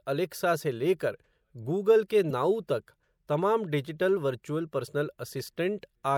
Alexa से लेकर, Google के नाऊ तक, तमाम डिजिटल वर्चुअल पर्सनल असिस्टेंट, आ